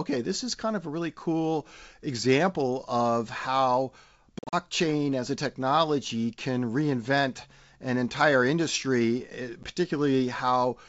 okay, this is kind of a really cool example of how blockchain as a technology can reinvent an entire industry, eh, particularly how